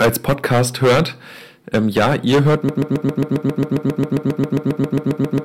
als Podcast hört, ähm, ja, ihr hört mich